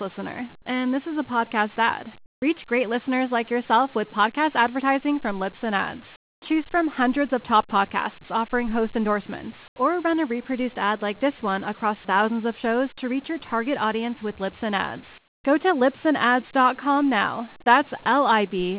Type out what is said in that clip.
listener, and this is a podcast ad. Reach great listeners like yourself with podcast advertising from Libsyn Ads. Choose from hundreds of top podcasts offering host endorsements, or run a reproduced ad like this one across thousands of shows to reach your target audience with Libsyn Ads. Go to libsynads.com now. That's L I B